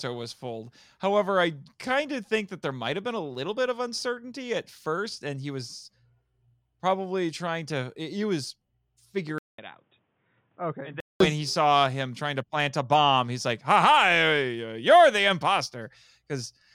was fooled. However, I kind of think that there might have been a little bit of uncertainty at first, and he was probably trying to. He was figuring it out. Okay. And then because... when he saw him trying to plant a bomb, he's like, "Ha ha! You're the imposter." Because,